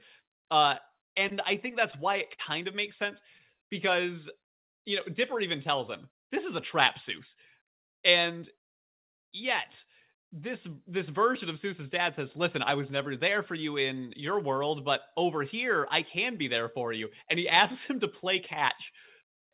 Uh and I think that's why it kind of makes sense because you know, Dipper even tells him, "This is a trap, Soos." And yet this this version of Soos's dad says, "Listen, I was never there for you in your world, but over here I can be there for you." And he asks him to play catch